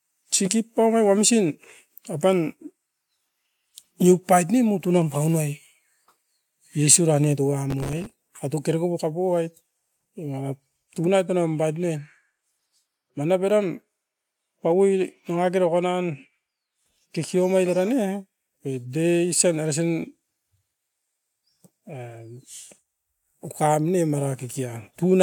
sikipauna wamsin toupan niupait ne mutunam paunuai, yesu ranai tuamo e atu kerekopo kapoai oumai. Tunait enam bait ne, manap uruain paui nangakera konan kikiomait era ne, wik deisin erasin en ukuam ne mara kikian. Tunaim